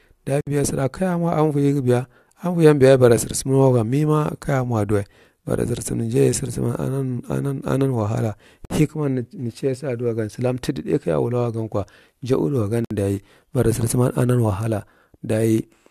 daye sira kaja mo anvoye gan beya bara sir sum gan la ko me ma ka ja mo duwa bara silunanye ana wahala hekimed chai si adulwagan silaka tidi thāgth kaja wula wako ja udi wa gan daye bara sisuman anan wahala daye